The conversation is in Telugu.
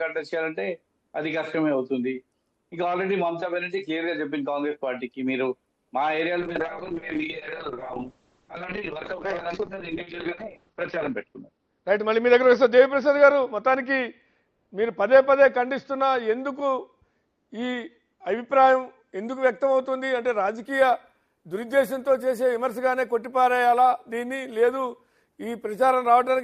కంటెస్ట్ చేయాలంటే అది కష్టమే అవుతుంది ఇక ఆల్రెడీ మమతా బెనర్జీ క్లియర్ గా చెప్పింది కాంగ్రెస్ పార్టీకి మీరు మా ఏరియాలో మీరు రాకుండా మేము ఈ ఏరియాలో రాము అలాంటి వర్కౌట్ కాదనుకుని ఇండివిజువల్ గానే ప్రచారం పెట్టుకున్నారు రైట్ మళ్ళీ మీ దగ్గర వస్తే దేవిప్రసాద్ గారు మొత్తానికి మీరు పదే పదే ఖండిస్తున్న ఎందుకు ఈ అభిప్రాయం ఎందుకు వ్యక్తం అవుతుంది అంటే రాజకీయ దురుద్దేశంతో చేసే విమర్శగానే కొట్టిపారేయాలా దీన్ని లేదు ఈ ప్రచారం రావడానికి